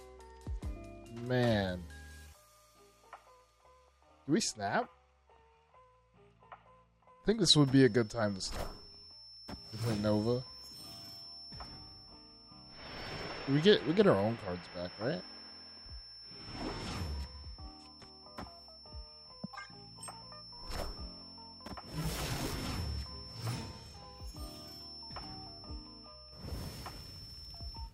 Man. Do we snap? I think this would be a good time to snap. We play Nova. We get we get our own cards back, right?